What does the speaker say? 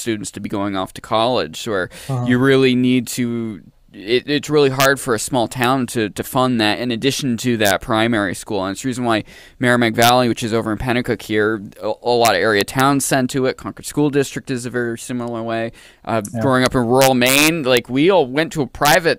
students to be going off to college, where uh-huh. you really need to it, it's really hard for a small town to, to fund that in addition to that primary school. And it's the reason why Merrimack Valley, which is over in Penacook here, a, a lot of area towns send to it. Concord School District is a very similar way. Uh, yeah. Growing up in rural Maine, like we all went to a private